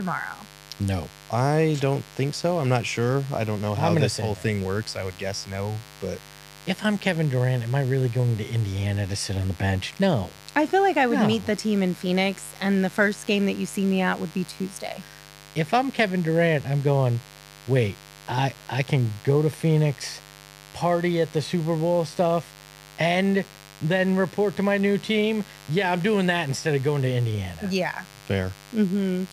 tomorrow? No. I don't think so. I'm not sure. I don't know how this whole no. thing works. I would guess no, but. If I'm Kevin Durant, am I really going to Indiana to sit on the bench? No. I feel like I would no. meet the team in Phoenix, and the first game that you see me at would be Tuesday. If I'm Kevin Durant, I'm going, wait, I, I can go to Phoenix, party at the Super Bowl stuff, and then report to my new team. Yeah, I'm doing that instead of going to Indiana. Yeah. Fair. Mm-hmm.